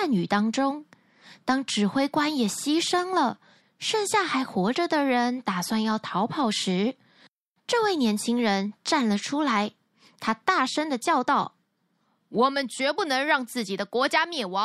雨当中，当指挥官也牺牲了，剩下还活着的人打算要逃跑时，这位年轻人站了出来，他大声的叫道：“我们绝不能让自己的国家灭亡